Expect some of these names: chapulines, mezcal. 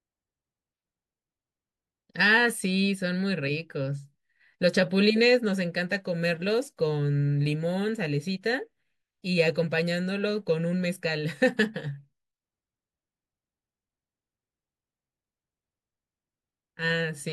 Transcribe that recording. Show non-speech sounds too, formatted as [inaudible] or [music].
Ah, sí, son muy ricos. Los chapulines nos encanta comerlos con limón, salecita y acompañándolo con un mezcal. [laughs] Ah,